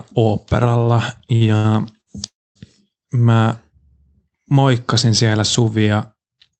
oopperalla ja mä moikkasin siellä Suvia